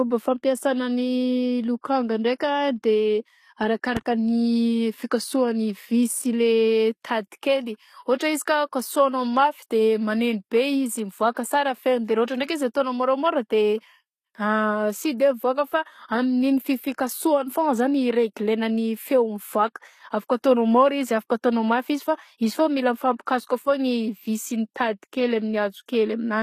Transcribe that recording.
Fomba fampiasagna ny lokanga, ndraika de arakaraka ny fikasohagna ny vy sy le tady kely ôhatra izy ka kasôanao mafy de mameno be izy mvaoaka sara ny feogny de ra ôhatra ndraiky izy ataonao môramôra de a sy de mvaoka fa amign'iny fi- fikasoagny foagna zany reglegna ny feogny mvoaka afaka ataonao môra izy afaka ataonao mafy izy fa izy foagna mila mifapikasoka foagna gny visy sy ny tady kely amin'ny hazokely aminanzy.